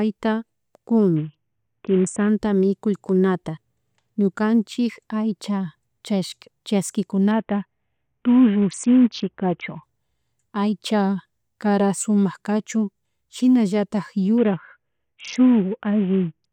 kunmi kimsanta mikuykunta ñucanchik aycha chaskikunata, tullu sinchi kachun, aycha cara sumak cachun, shinallatak yurak shunku alli